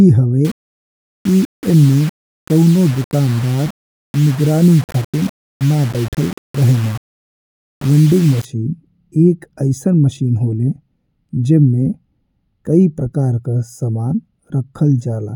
ई हवे कि ई में कवनो दुकानदार निगरानी खातिर ना बैठल रहें। वेंडिंग मशीन एक अइसन मशीन होला जेमे कई प्रकार का सामान रखल जाला